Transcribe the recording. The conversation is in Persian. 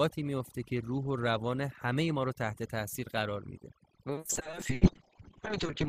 میافته که روح و روان همه ما رو تحت تاثیر قرار میده و از طرفی همینطور که